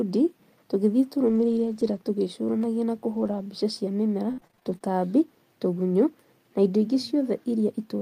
tũgĩthiĩ tũrũmĩrĩire njĩra tũgĩcũũranagia na kũhũra mbica cia mĩmera, tũtambi, tũgunyũ na indo ingĩ ciothe iria itũũraga